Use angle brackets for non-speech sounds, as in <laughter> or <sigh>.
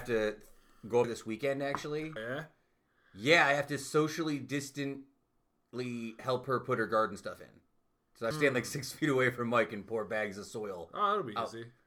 to go up this weekend, actually. yeah? Yeah, I have to socially distantly help her put her garden stuff in. So I to stand like mm. six <laughs> feet away from Mike and pour bags of soil. Oh, that'll be easy.